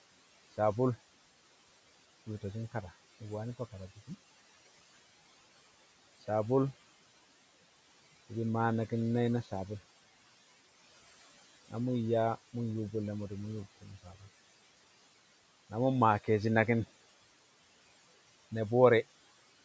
Sabul ni̱bi̱ to̱ shi̱ nkada, ni̱bi̱ wani̱ to kada di̱shi̱n. Sabul, ni̱bi̱ maa naki̱n nai̱ na sabul, na mṵ nyaa mu nyṵṵ bṵti̱ le̱ mo̱ mṵ nyṵṵ bṵti̱ na sabul, na mu̱ mmaa ke̱e̱shi̱ naki̱n ne̱ bo̱o̱re̱